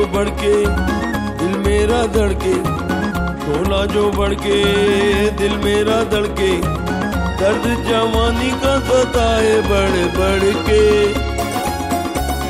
भड़के दिल मेरा धड़के रोना जो भड़के दिल मेरा दड़के दर्द जवानी का सताए बड़ बढ़ के